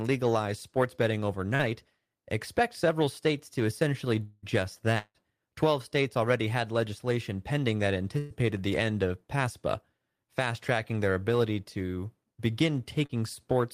legalize sports betting overnight, expect several states to essentially just that. Twelve states already had legislation pending that anticipated the end of PASPA fast tracking their ability to begin taking sports